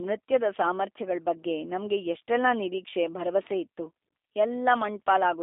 ನೃತ್ಯದ ಸಾಮರ್ಥ್ಯಗಳ್‌ ಬಗ್ಗೆ ನಮ್ಗೆ ಎಷ್ಟೆಲ್ಲ ನಿರೀಕ್ಷೆ, ಭರವಸೆ ಇತ್ತು.. ಎಲ್ಲ ಮಣ್ಣ್‌ ಪಾಲಾಗೋಯ್ತು.